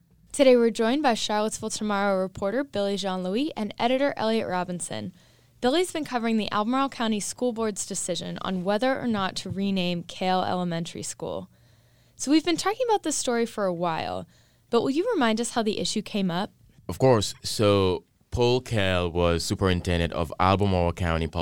Today we're joined by Charlottesville Tomorrow reporter Billy Jean Louis and editor Elliot Robinson. Billy's been covering the Albemarle County School Board's decision on whether or not to rename Cale Elementary School. So we've been talking about this story for a while, but will you remind us how the issue came up? Of course. So Paul Cale was superintendent of Albemarle County Public